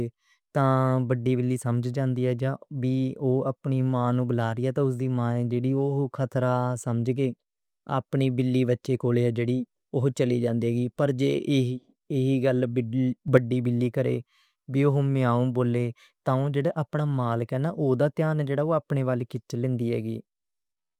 تاں وڈی بلی سمجھ جاندی ہے کہ او اپنی ماں نوں بلا رہی ہے تاں او اُس دی ماں ہے جیہڑی او خطرہ سمجھ کے اپنی بلی بچے نوں لے کے چلی جاندی ہے۔ پر ایہی گل وڈی بلی کرے تے او میاؤں بولے تاں او اپنا مُل کے جِنّا اپنا دھیان جِنّا اپنی وال کھچ لے لَین دی ہے گی۔